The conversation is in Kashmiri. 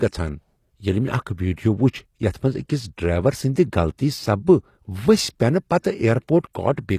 گژھان ییٚلہ مےٚ اکھ ویڈیو وُچھ یتھ منٛز اکِس ڈرٛایور سٕندِ غلطی سببہٕ وٕسۍ پٮ۪نہٕ پتہٕ ایر پورٹ کارٹ بےٚ